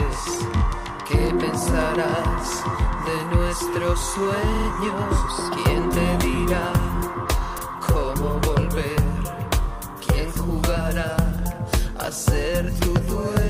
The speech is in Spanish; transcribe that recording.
¿qué pensarás de nuestros sueños? ¿Quién te dirá cómo volver? ¿Quién jugará a ser tu